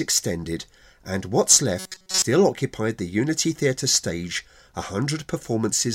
extended, and What's Left still occupied the Unity Theatre stage a hundred performances